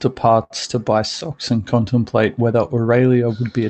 departs to buy socks and contemplate whether Aurelia would be